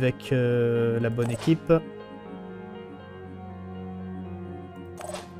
avec euh, la bonne équipe.